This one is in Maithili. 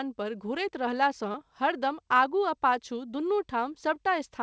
पर घुरैत रहलासँ हरदम आगू आ पाछू दुनू ठाम सबटा